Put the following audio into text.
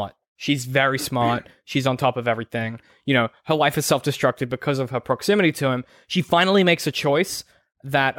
She's very smart. She's on top of everything. You know, her life is self destructed because of her proximity to him. She finally makes a choice that,